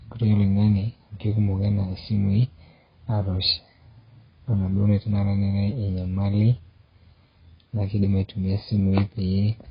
enkoitoi oloing'ang'e amu keikumok anaa isimui, atoosh enaduo naata enyamali, naa kiidim aitumia isimui pee